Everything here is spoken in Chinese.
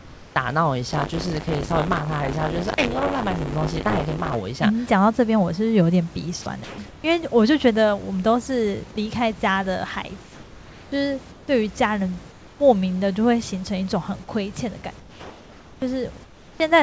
打闹一下，就是可以稍微骂他一下，就是说，哎，你又乱买什么东西？大家也可以骂我一下。你讲到这边，我是有点鼻酸哎，因为我就觉得我们都是离开家的孩子，就是对于家人，莫名的就会形成一种很亏欠的感觉。就是现在